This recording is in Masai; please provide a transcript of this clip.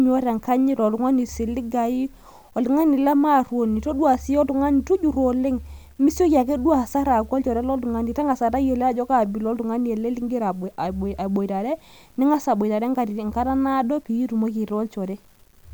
oota enkanyit, oltungani oisiligayu, oltung'ani lemearuoni, toduaa sii oltung'ani, tujuro oleng' misioki ake duo asar, aaku olchore lotungani, tang'asa tayiolo ajo kaabila oltungani ele ligira aboitare, pee itumoki aitaa olchore.